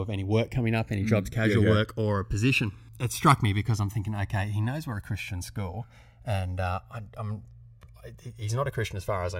of any work coming up any mm-hmm. jobs casual yeah, yeah. work or a position it struck me because I'm thinking okay he knows we're a Christian school and uh, I, I'm he's not a Christian as far as I